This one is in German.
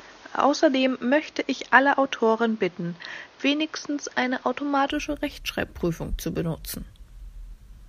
Außerdem möchte ich alle Autoren bitten, wenigstens eine automatische Rechtschreibprüfung zu benutzen.